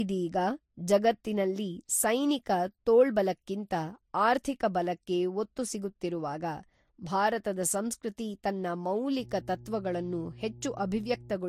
ಇದೀಗ, ಜಗತ್ತಿನಲ್ಲಿ ಸೈನಿಕ ತೋಳ್ಬಲಕ್ಕಿಂತ ಆರ್ಥಿಕ ಬಲಕ್ಕೆ ಒತ್ತು ಸಿಗುತ್ತಿರುವಾಗ ಭಾರತದ ಸಂಸ್ಕೃತಿ ತನ್ನ ಮೌಲಿಕ ತತ್ವಗಳನ್ನು ಹೆಚ್ಚು ಅಭಿವ್ಯಕ್ತಗೊಳಿಸಲು